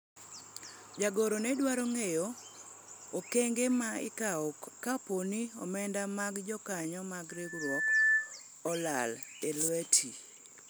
jagoro ne dwaro ng'eyo okengo ma ikawo kapo ni omenda mag jokanyo mag riwruok olal e lwete